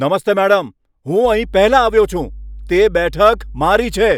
નમસ્તે મેડમ, હું અહીં પહેલા આવ્યો છું. તે બેઠક મારી છે.